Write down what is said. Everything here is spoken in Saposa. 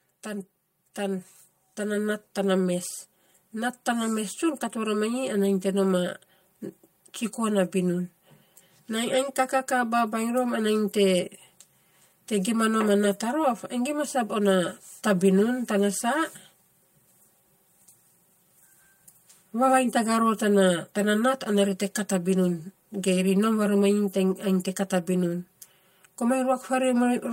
tan tan tana nat tana mes. Nat tan a mes tsun kat varomanyi ana nyi te nom a, tsiko na binun. Nainy ai kakaa babainy rom ana nyi te gima nom a nat a rof ai gima sab on ta binun tana saa. Vavainy tagaa ror tana nat ana ri te kat a binun, ge ri nom vanyo manyi ai te kat a binun. Komainy ruak faarei